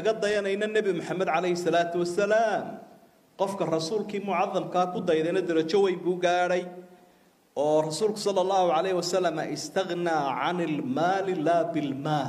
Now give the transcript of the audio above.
kaga dayanayno nebi maxamed calayhi salaatu wasalaam qofka rasuulkii mucadamkaa ku daydayna darajo weyn buu gaadhay ورسولك صلى الله عليه وسلم استغنى عن المال لا بالمال